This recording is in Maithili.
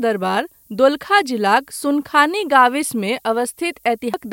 दरबार दोलखा जिलाक सुनखानी गाविसमे अवस्थित ऐतिहासिक